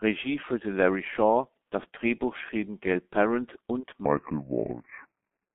Regie führte Larry Shaw, das Drehbuch schrieben Gail Parent und Michael Walsh.